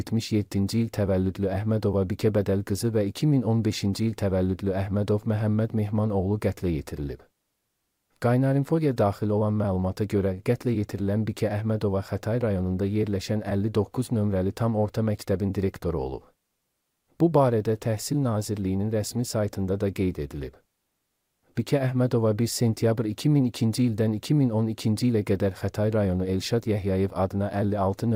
1977-ci il təvəllüdlü Əhmədova Bikə Bədəl qızı və 2015-ci il təvəllüdlü Əhmədov Məhəmməd Mehman oğlu qətlə yetirilib. Qaynarinfoliya daxil olan məlumata görə qətlə yetirilən Bikə Əhmədova Xətay rayonunda yerləşən 59 nömrəli tam orta məktəbin direktoru olub. Bu barədə Təhsil Nazirliyinin rəsmi saytında da qeyd edilib. Bikə Əhmədova 1 sentyabr 2002-ci ildən 2012-ci ilə qədər Xətay rayonu Elşad Yəhyayev adına 56